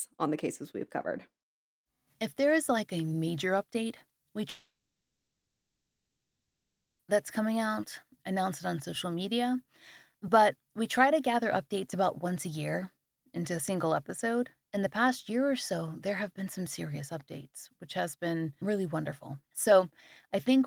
on the cases we've covered? If there is like a major update, we that's coming out, announce it on social media, but we try to gather updates about once a year into a single episode. In the past year or so, there have been some serious updates, which has been really wonderful. So, I think